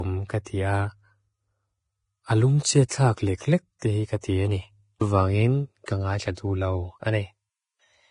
om katiaa alung che thak leklik dehi katiaa ni. Bui vangin kei ngay ca tu lao ane.